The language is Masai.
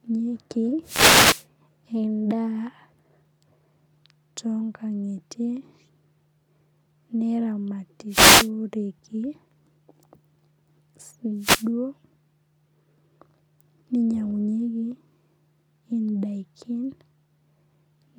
endaa toonkang'itie, neramatishoreki sii duo, neinyang'unyeki indaikin,